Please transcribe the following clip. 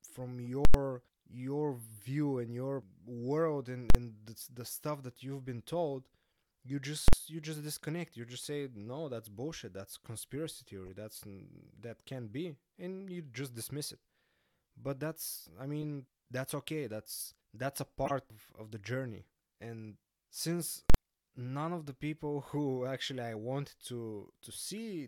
from your your view and your world and and the, the stuff that you've been told you just you just disconnect you just say no that's bullshit that's conspiracy theory that's that can't be and you just dismiss it but that's i mean that's okay that's that's a part of, of the journey and since none of the people who actually i wanted to to see